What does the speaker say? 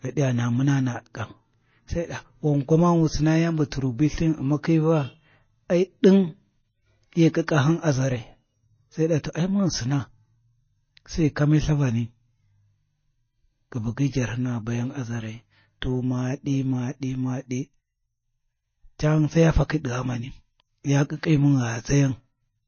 Ghi ɗi na munani kam, Sai ghi di wan gwamani wu sina yan tiru hi bilthin ghi U’makhi Vuwa? Ai ɗin ai mun ghi sinaa, Sai ghi cami lthavani ghi bughy jarhina ghi bayan Aʒare to maɗi, maɗi, aɗi, can ai ya fakhi di ghamani, ya ƙiƙƙi, mu gha ghu ʒayan